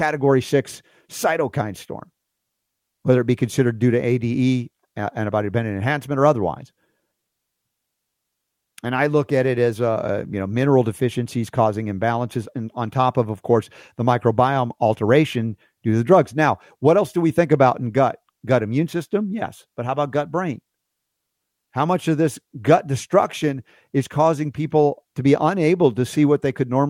category six cytokine storm whether it be considered due to ADE, antibody dependent enhancement, or otherwise. And I look at it as uh, uh, you know mineral deficiencies causing imbalances, and on top of, of course, the microbiome alteration due to the drugs. Now, what else do we think about in gut? Gut immune system, yes, but how about gut brain? How much of this gut destruction is causing people to be unable to see what they could normally